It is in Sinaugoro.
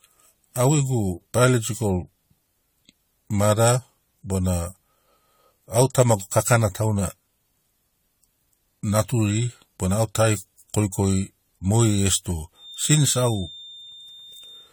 au ḡegu bailojikol mada bona au tamagu kakana tauna naturi bona au tarigu korikoriri moḡeri ḡesi tu sins au-